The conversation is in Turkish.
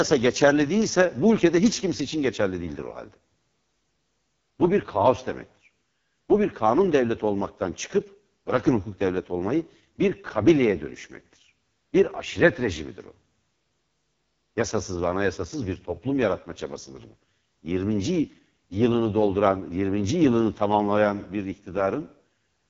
geçerli değilse bu ülkede hiç kimse için geçerli değildir o halde. Bu bir kaos demektir. Bu bir kanun devlet olmaktan çıkıp bırakın hukuk devlet olmayı bir kabileye dönüşmektir. Bir aşiret rejimidir o. Yasasız ve anayasasız bir toplum yaratma çabasıdır bu. 20. yılını dolduran, 20. yılını tamamlayan bir iktidarın